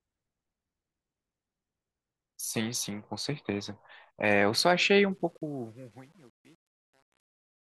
Sim, sim, com certeza. É, eu só achei um pouco ruim o Pix, porque agora tá mais